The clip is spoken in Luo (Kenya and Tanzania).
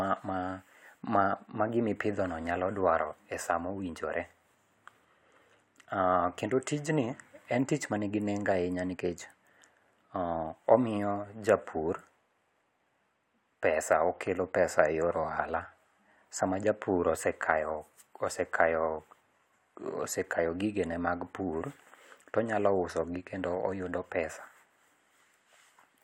magimipithono nyalo dwaro e sama owinjore, kendo tijni en tich manigi nengo ahinya nikech omiyo japur pesa okelo pesa e yor ohala, sama japur osekayo osekayo gigene mag pur to onyalo usogi kendo kelo pesa.